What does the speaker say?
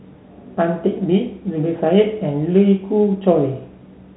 Ang Teck Bee Zubir Said and Lee Khoon Choy